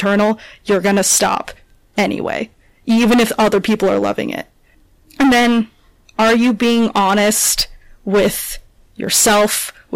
internal, you're going to stop anyway, even if other people are loving it. And then are you being honest with yourself,